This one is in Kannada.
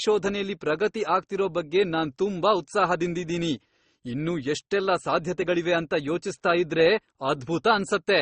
ಪರಿಶೋಧನೆಲಿ ಪ್ರಗತಿ ಆಗ್ತಿರೋ ಬಗ್ಗೆ ನಾನ್ ತುಂಬಾ ಉತ್ಸಾಹದಿಂದಿದೀನಿ! ಇನ್ನೂ ಎಷ್ಟೆಲ್ಲಾ ಸಾಧ್ಯತೆಗಳಿವೆ ಅಂತ ಯೋಚಿಸ್ತಾ ಇದ್ರೆ ಅದ್ಭುತ ಅನ್ಸತ್ತೆ.